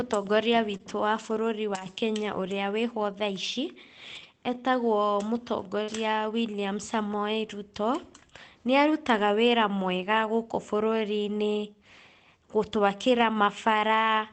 mũtongoria witũ wa bũrũri wa Kenya ũrĩa wĩ ho tha ici, etagwo mũtongoria William Samoei Ruto. Nĩ arutaga wĩra mwega gũkũ bũrũri-inĩ, gũtwakĩra mabara,